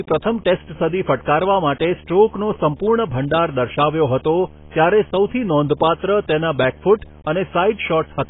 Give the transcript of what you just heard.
પ્રથમ ટેસ્ટ સદી ફટકારવા માટે સ્ટ્રોકનો સંપૂર્ણ ભંડાર દર્શાવ્યો હતો, ત્યારે સૌથી નોંધપાત્ર તેના બેકફૂટ અને સાઇડ શોટ્સ